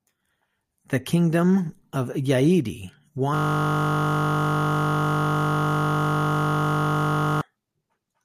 The Kingdom of Ya'idi wanted